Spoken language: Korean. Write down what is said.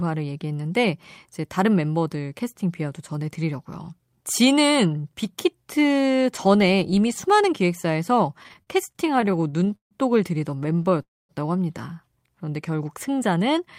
비화를 얘기했는데, 이제 다른 멤버들 캐스팅 비화도 전해드리려고요. 진은 빅히트 전에 이미 수많은 기획사에서 캐스팅하려고 눈독을 들이던 멤버였다고 합니다. 그런데 결국 승자는